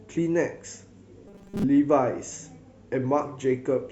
Kleenex Levi's and Marc Jacobs